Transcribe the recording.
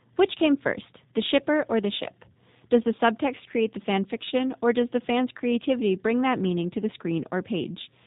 which came first, the shipper or the ship? Does the subtext create the fan fiction, or does the fan's creativity bring that meaning to the screen or page?